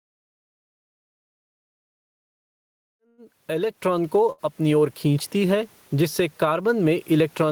esterification reaction के समान ही ऑक्सीजन इलेक्ट्रान को अपनी ओर खींचती है जिससे कार्बन में इलेक्ट्रोन